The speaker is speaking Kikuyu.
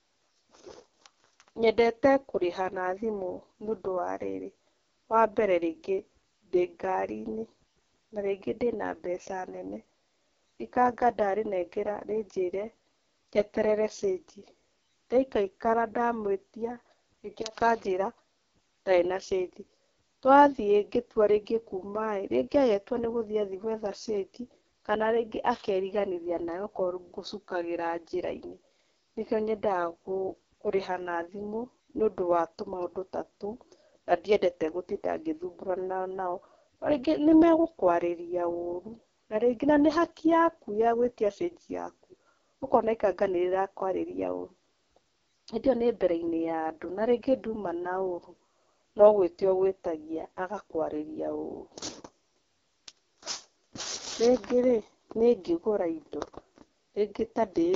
Nyendete kũrĩha na thimũ nĩ ũndũ wa rĩrĩ, wa mbere rĩngĩ ndĩ ngari-inĩ na rĩngĩ ndĩna mbeca nene, ikanga ndarĩnengera rĩnjĩre njeterere cĩnji. Ndaikaikara ndamũĩtia, nyingĩ akanjĩra, ndarĩ na cĩnji. Twathiĩ ngĩtua rĩngĩ kuuma ĩĩ, rĩngĩ agetua nĩ gũthi athi gwetha cĩnji, kana rĩngĩ akeriganĩria nayo okorwo ngũcukagĩra njĩra-inĩ. Nĩkĩo nyendaga kũrĩha na thimũ, nĩ ũndũ wa tũmaũndũ ta tũu, na ndiendete gũtinda ngĩthumbũrana nao. Rĩngĩ nĩ megũkwarĩria ũũru, na rĩngĩ na nĩ haki yaku ya gwĩtia cĩnji yaku. Ũkona ikanga nĩ rĩrakwarĩria ũũru, hĩndĩ ĩyo nĩ mbere ya andũ, na rĩngĩ nduma na ũũru, no gwĩtia ũgwĩtagia agakwarĩria ũũru. Rĩngĩ rĩ, nĩ ngĩgũra indo. Rĩngĩ ta ndĩ